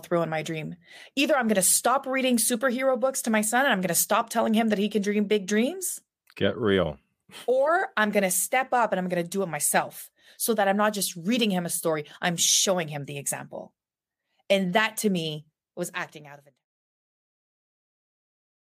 through on my dream. Either I'm going to stop reading superhero books to my son and I'm going to stop telling him that he can dream big dreams. Get real. Or I'm going to step up and I'm going to do it myself so that I'm not just reading him a story, I'm showing him the example. And that to me was acting out of integrity. That to me was like, yes,